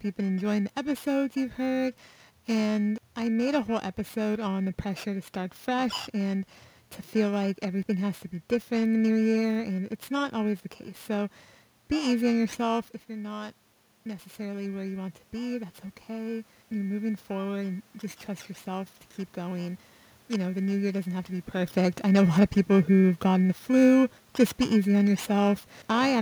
you've been enjoying the episodes you've heard. And I made a whole episode on the pressure to start fresh and to feel like everything has to be different in the new year. And it's not always the case. So be easy on yourself if you're not necessarily where you want to be. That's okay. You're moving forward and just trust yourself to keep going you know, the new year doesn't have to be perfect. I know a lot of people who've gotten the flu. Just be easy on yourself. I